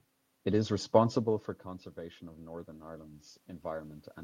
It is responsible for conservation of Northern Ireland's environment and natural